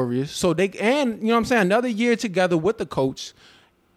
Warriors, so they and you know what I'm saying another year together with the coach.